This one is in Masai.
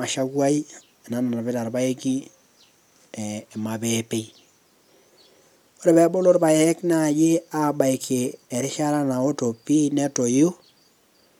emashakuai, ena nanpiata orpaeki, ormapeepei. ore pee ebulu irpaek aabaiki erishata anoto pii netoyu,